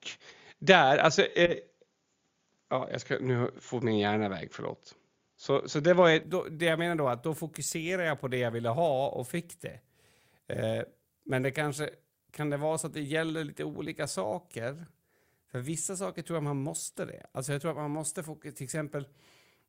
där, alltså... Eh, Ja, jag ska, nu får min hjärna iväg, förlåt. Så, så det var då, det jag menar då att då fokuserar jag på det jag ville ha och fick det. Eh, men det kanske kan det vara så att det gäller lite olika saker. För vissa saker tror jag man måste det. Alltså jag tror att man måste fokusera, till exempel